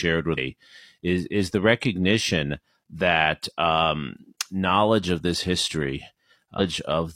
shared with today is is the recognition that um, knowledge of this history knowledge of